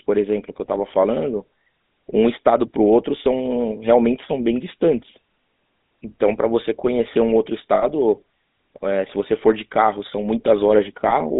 por exemplo, que eu estava falando, um estado para o outro são realmente são bem distantes. Então, para você conhecer um outro estado, eh, se você for de carro, são muitas horas de carro,